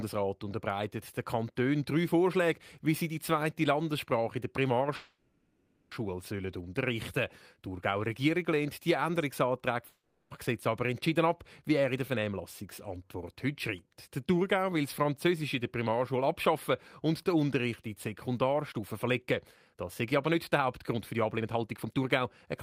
Bundesrat unterbreitet den Kantonen drei Vorschläge, wie sie die zweite Landessprache in der Primarschule sollen unterrichten sollen. Die Thurgauer Regierung lehnt die Änderungsanträge Sprachgesetz aber entschieden ab, wie er in der Vernehmlassungsantwort heute schreibt. Der Thurgau will das Französisch in der Primarschule abschaffen und den Unterricht in die Sekundarstufe verlegen. Das sei aber nicht der Hauptgrund für die ablehnende Haltung vom Thurgau,